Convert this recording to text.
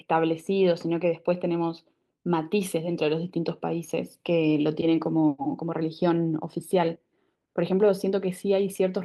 establecido, sino que después tenemos matices dentro de los distintos países que lo tienen como, como religión oficial. Por ejemplo, siento que sí hay ciertos